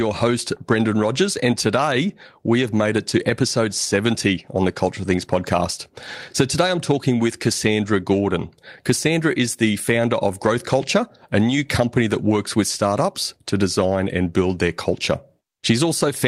your host, Brendan Rogers, and today we have made it to episode 70 on the Culture Things podcast. So today I'm talking with Cassandra Gordon. Cassandra is the founder of Growth Culture, a new company that works with startups to design and build their culture. She's also